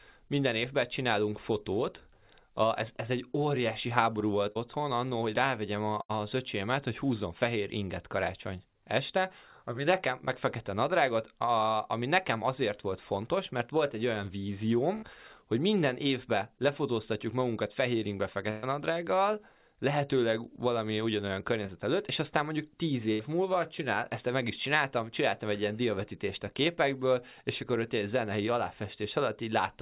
minden évben csinálunk fotót, a, ez, ez egy óriási háború volt otthon, annó, hogy rávegyem a, az öcsémet, hogy húzzon fehér inget karácsony este, ami nekem, meg fekete nadrágot, a, ami nekem azért volt fontos, mert volt egy olyan vízióm, hogy minden évben lefotóztatjuk magunkat fehér ingbe, fekete nadrággal, lehetőleg valami ugyanolyan környezet előtt, és aztán mondjuk tíz év múlva csinál, ezt meg is csináltam, csináltam egy ilyen diavetítést a képekből, és akkor ott egy zenei aláfestés alatt így láttad,